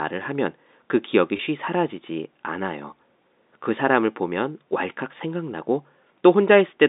말을 하면 그 기억이 쉬 사라지지 않아요. 그 사람을 보면 왈칵 생각나고 또 혼자 있을 때도